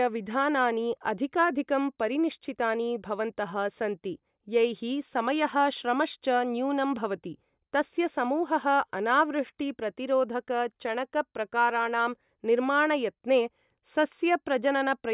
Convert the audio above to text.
विधानानि अधिकाधिकं परिनिश्चितानि भवन्तः सन्ति, यैः समयः श्रमश्च न्यूनं भवति। तस्य समूहः अनावृष्टि प्रतिरोधक चणकप्रकाराणां निर्माणयत्ने, सस्यप्रजननप्रयोगेषु